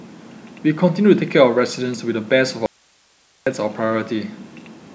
we continue to take care of our residents to the best of our that's our priority